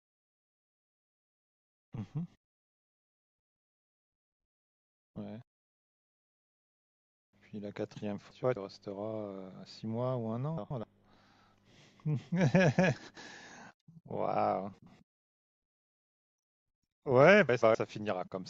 Mhm. Ouais. Puis la quatrième fois, tu resteras euh, six mois ou un an alors. Waouh. Ouais, bah ouais, ça finira comme